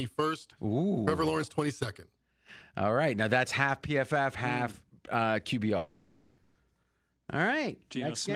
21st. Ooh. Trevor Lawrence, 22nd. All right. Now that's half PFF, half mm. uh, QBR. All right. Geno Next Smith